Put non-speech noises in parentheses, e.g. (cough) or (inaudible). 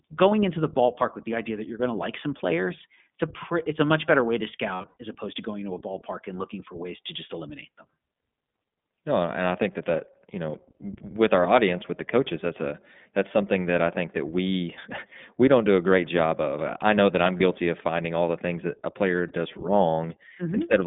going into the ballpark with the idea that you're going to like some players, it's a pr- it's a much better way to scout as opposed to going to a ballpark and looking for ways to just eliminate them. No, and I think that that you know with our audience with the coaches that's a that's something that i think that we (laughs) we don't do a great job of i know that i'm guilty of finding all the things that a player does wrong mm-hmm. instead of